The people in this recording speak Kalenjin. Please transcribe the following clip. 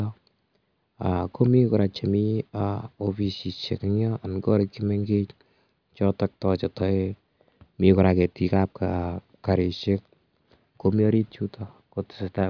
ko mi kora chemi ofisisiek anan korik chemengech choto toche toek mi kora ketikab karisiek komi orit yuton kotesetai